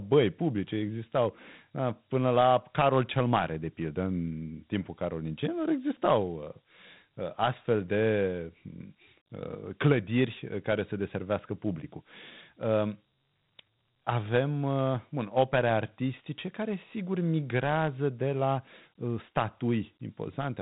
băi publice, existau da, până la Carol cel Mare, de pildă, în timpul carolincienilor existau uh, uh, astfel de uh, clădiri care să deservească publicul. Um, avem bun, opere artistice care sigur migrează de la statui impozante,